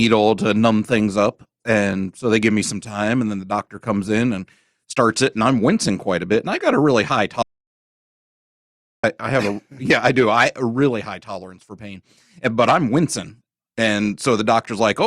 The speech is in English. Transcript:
needle to numb things up, and so they give me some time, and then the doctor comes in and starts it, and I'm wincing quite a bit, and I got a really high tolerance I, I have a yeah, I do. I a really high tolerance for pain, but I'm wincing, and so the doctor's like, "Oh,